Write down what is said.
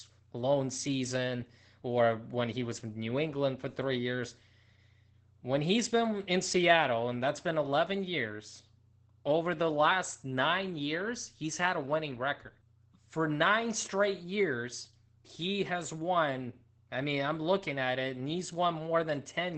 lone season or when he was with New England for three years. When he's been in Seattle, and that's been 11 years, over the last nine years, he's had a winning record. For nine straight years, he has won. I mean, I'm looking at it, and he's won more than 10